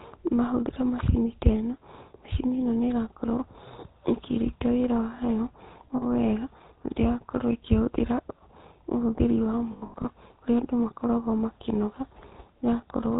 mahũthĩra macini teno. Macini ĩno nĩrakorwo ĩkĩruta wĩra wayo o wega na ndĩrakorwo ĩkĩhũthĩra ũhũthĩri wa moko, kũrĩa andũ makoragwo makĩnoga na akorwo